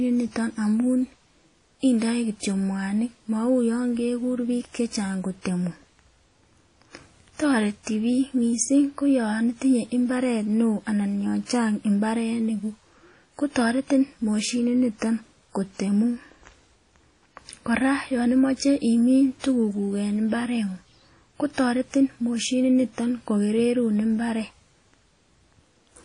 niton amun indoi kityok muanik mou yon kekur bik chechang kotemun, toreti bik missing koyon itinyee imbaret neo anan yon chang imbarenik kuk kotoreti moshinit niton kotemun. Koraa yon imoche imin tukuk kuuk en imbarenguny kotoreti moshinit niton kokererun imbaret,